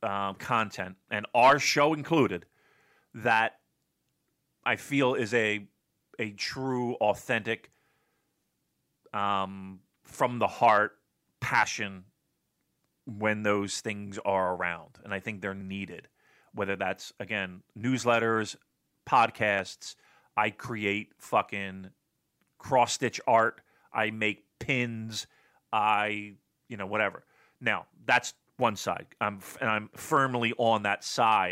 um, content and our show included that I feel is a a true authentic um, from the heart passion when those things are around and I think they're needed whether that's again newsletters, podcasts. I create fucking cross stitch art. I make pins. I you know whatever. Now that's one side. I'm and I'm firmly on that side.